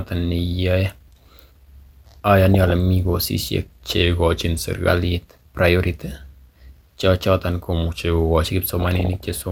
noton ne iyoe, oyoni ole mi kosishek che igochin serkalit priority che choton komuche kogochi kipsomaninik che